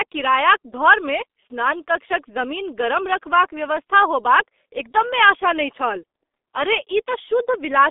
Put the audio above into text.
किरायाक घरमे स्नान कक्षक जमीन गरम रखबाक व्यवस्था हेबाक एकदमे आशा नहि छल, अरे ई तँ शुद्ध